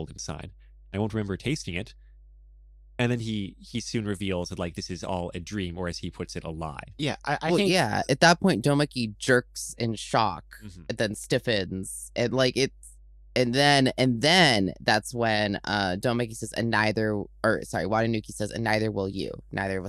inside. I won't remember tasting it. And then he he soon reveals that like this is all a dream, or as he puts it, a lie. Yeah, I, I well, think yeah. At that point, Doumeki jerks in shock, mm-hmm. and then stiffens, and like it and then and then that's when uh Don says and neither or sorry Watanuki says and neither will you neither of